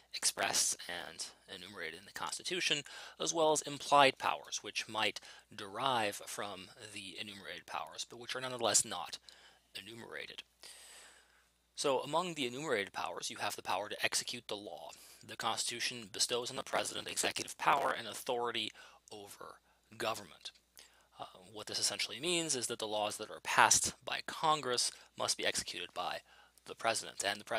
expressed and enumerated in the Constitution, as well as implied powers, which might derive from the enumerated powers, but which are nonetheless not enumerated. So among the enumerated powers, you have the power to execute the law. The Constitution bestows on the president executive power and authority over government. Uh, what this essentially means is that the laws that are passed by Congress must be executed by the president, and the